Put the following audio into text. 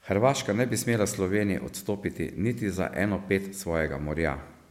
Hrvaška ne bi smela Sloveniji odstopiti niti za eno ped svojega morja.